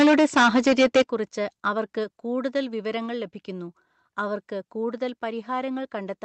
നിങ്ങളുടെ സാഹചര്യത്തെക്കുറിച്ച് അവർക്ക് കൂടുതൽ വിവരങ്ങൾ ലഭിക്കുന്നു, അവർക്ക് കൂടുതൽ പരിഹാരങ്ങൾ